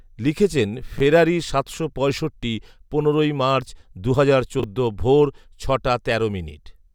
লিখেছেন ফেরারী সাতশো পঁয়ষট্টি, পনেরোই মার্চ, দুহাজার চোদ্দ ভোর ছটা তেরো